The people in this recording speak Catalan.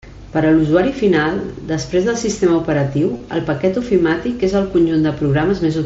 Per a l'usuari final, després del sistema operatiu, el paquet ofimàtic és el conjunt de programes més